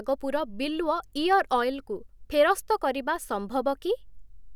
Nagpur Bilwa ear oil କୁ ଫେରସ୍ତ କରିବା ସମ୍ଭବ କି?